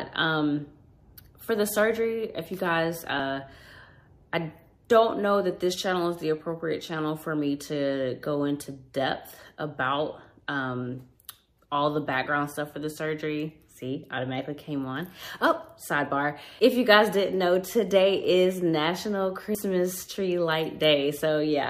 Um, for the surgery, if you guys, uh, I don't know that this channel is the appropriate channel for me to go into depth about um, all the background stuff for the surgery. See, automatically came on. Oh, sidebar. If you guys didn't know, today is National Christmas Tree Light Day. So yeah,